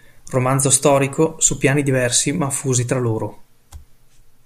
romanzo storico, su piani diversi ma fusi tra loro.